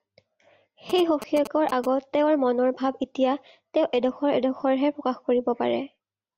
সেই সখীয়েকৰ আগত তেওঁৰ মনৰ ভাব এতিয়া তেওঁ এডোখৰ এডোখৰহে প্ৰকাশ কৰিব পাৰে।